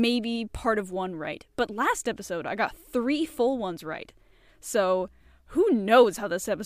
maybe part of one right. But last episode, I got three full ones right. So who knows how this episode